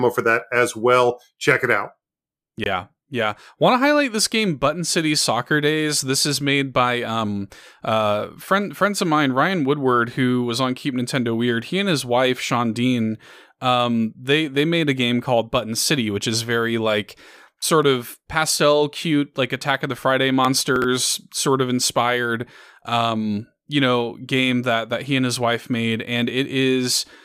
for that as well. Check it out. Yeah, yeah. Want to highlight this game, Button City Soccer Days. This is made by um uh friend friends of mine, Ryan Woodward, who was on Keep Nintendo Weird. He and his wife Sean Dean um, they they made a game called Button City, which is very like sort of pastel, cute, like Attack of the Friday Monsters sort of inspired, um, you know, game that that he and his wife made, and it is.